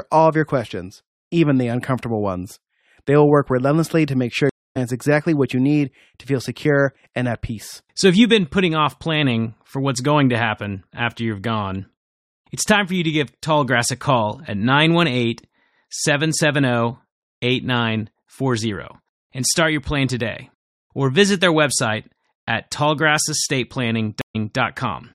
all of your questions, even the uncomfortable ones. They will work relentlessly to make sure plan's exactly what you need to feel secure and at peace. So, if you've been putting off planning for what's going to happen after you've gone, it's time for you to give Tallgrass a call at 918 770 8940 and start your plan today or visit their website at tallgrassestateplanning.com